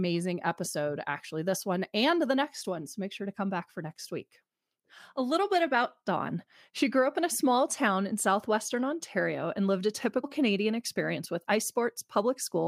amazing episode, actually, this one and the next one. So make sure to come back for next week. A little bit about Dawn. She grew up in a small town in southwestern Ontario and lived a typical Canadian experience with ice sports, public school,